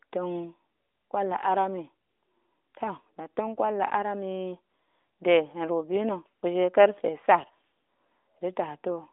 tong ƙwal la aram yi, toh la tong ƙwal la aram yi nde hen ruu bina̱ weje kerfe tsar da̱ taa too,